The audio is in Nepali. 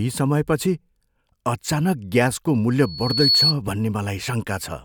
समयपछि अचानक ग्यासको मूल्य बड्दैछ भन्ने मलाई शङ्का छ।